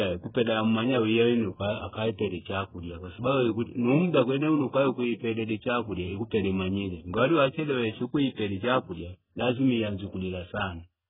yamanaya uriya wino akula akuzipela ichakulya nu muda kwene uno mkaya ukizipela icha kulya zipela zimanyile ngi wala waezli wesha kuzipela ichakulya ilazima iyaani ukilila sana